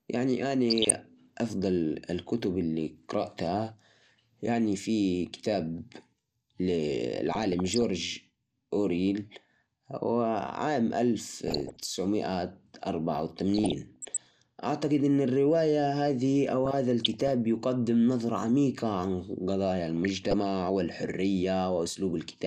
أفضل كتاب قرأته مؤخراً هو أولاد حارتنا لنجيب محفوظ. أعتبره رائع لأنه يناقش قضايا اجتماعية ودينية بطريقة عميقة ومشوقة. الكتاب يطرح أفكار جديدة ويعكس واقع الحياة بشكل فلسفي.